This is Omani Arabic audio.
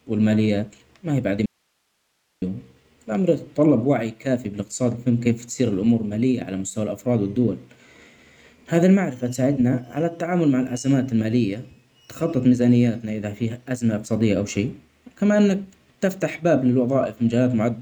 والماليات ماهي بعديمه اليوم. الامر يتطلب وعي كافي بالاقتصاد وفهم كيف تصير الامور الماليه علي مستوي الافراد والدول. هذه المعرفه تساعدنا علي التعامل مع الازمات الماليه تخطط ميزانياتنا اذا فيها ازمه اقتصاديه او شئ وكمان تفتح باب للوظائف بجهات